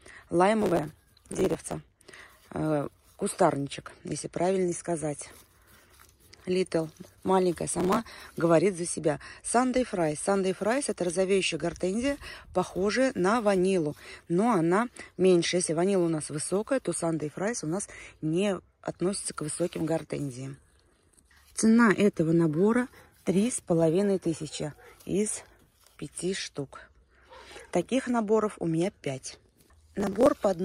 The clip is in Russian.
лаймовое деревце, э, кустарничек, если правильно сказать. Little, маленькая сама, говорит за себя. Sunday Fries. Sunday Fries – это розовеющая гортензия, похожая на ванилу, но она меньше. Если ванила у нас высокая, то Sunday Fries у нас не относится к высоким гортензиям. Цена этого набора – три с половиной тысячи из пяти штук. Таких наборов у меня 5. Набор под